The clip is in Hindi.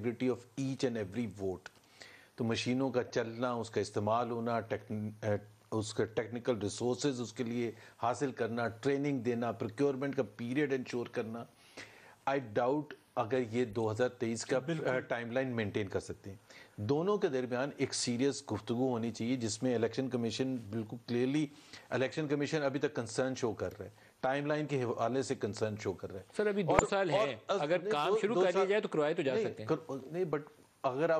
integrity of each and every vote तो मशीनों का चलना उसका इस्तेमाल होना उसके टेक्निकल रिसोर्सेज उसके लिए हासिल करना ट्रेनिंग देना प्रोक्योरमेंट का पीरियड इंश्योर करना आई डाउट अगर ये 2023 का टाइमलाइन मेंटेन कर सकते हैं दोनों के दरमियान एक सीरियस गुफ्तु होनी चाहिए जिसमें इलेक्शन कमीशन बिल्कुल क्लियरली इलेक्शन कमीशन अभी तक कंसर्न शो कर रहा है टाइमलाइन के हवाले से कंसर्न शो कर रहा है सर अभी दो और, साल है अगर काम शुरू कर दिया जाए तो करवाए तो जा सकते हैं नहीं बट अगर